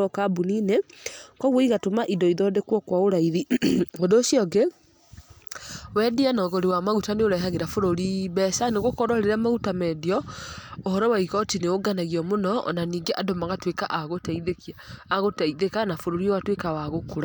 kambũninĩ kwoguo igatũma indo othondekwe kwa ũraithi, ũndũ ũcio ũngĩ wendia na ũgũri wa maguta nĩũreharĩra bũrũri mbeca nĩgũkorwa rĩrĩa maguta mendio ũhoro wa igoti nĩũnganagio mũno na ningĩ andũ magatuĩka agũteithĩka na bũrũri ũgatuĩka wa